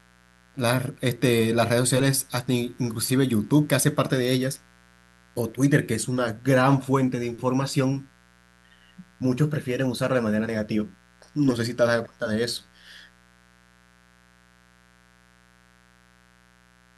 las, este, las redes sociales, hasta in- inclusive YouTube, que hace parte de ellas, o Twitter, que es una gran fuente de información, Muchos prefieren usarlo de manera negativa. No sé si te has dado cuenta de eso.